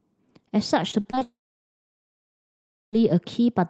as such supply a key